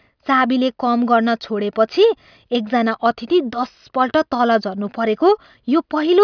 चाबीले कम गर्न छोडेपछि एकजना अतिथि दसपल्ट तल झर्नु परेको यो